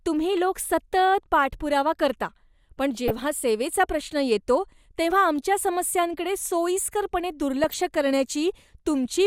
तुम्ही लोक सतत पाठपुरावा करता, पण जेव्हा सेवेचा प्रश्न येतो तेव्हा आमच्या समस्यांकडे सोयीस्करपणे दुर्लक्ष करण्याची तुमची